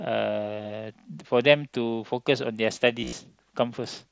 uh for them to focus on their studies come first